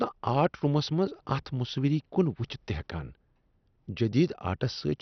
نہٕ art rooms منٛز اتھ مُصوِری کن وٕچھتھ تہ ہٮ۪کان، جدید آرٹس سۭتۍ